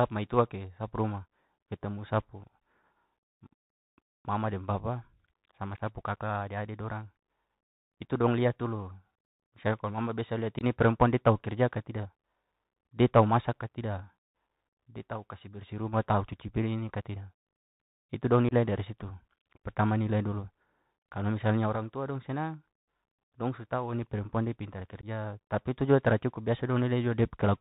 maitua ke sa pu rumah ketemu sa pu mama deng bapa sama sa pu kaka ade-ade dorang itu dong liat dulu. Misalnya kalo mama biasa liat ini perempuan da tahu kerja ka tidak, da tahu masak ka tidak, da tahu kasih bersih rumah, tahu cuci piring ini ka tidak, itu dong nilai dari situ. Pertama nilai dulu. Karna misalnya orang tua dong senang dong su tahu oh ini perempuan dia pintar kerja. Tapi itu juga tra cukup biasa dong nilai juga da pu kelakuan